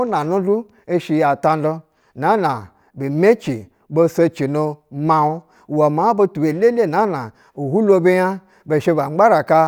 munanu du ishe iyi atandu unaana bimeci bo socino miauɧ uwɛ maa butu belele naana ubulwo binya bɛ shɛ ba ygbaraka